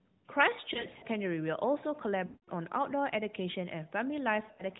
Christ Church Secondary will also collaborate on outdoor education and family life